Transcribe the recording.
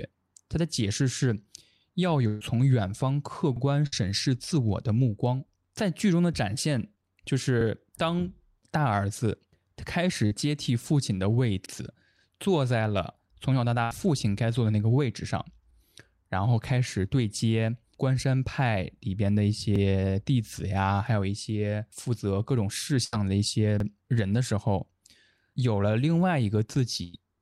他的解释是要有从远方客观审视自我的目光。在剧中的展现，就是当大儿子开始接替父亲的位子，坐在了从小到大父亲该坐的那个位置上，然后开始对接关山派里边的一些弟子呀，还有一些负责各种事项的一些人的时候。有了另外一个自己，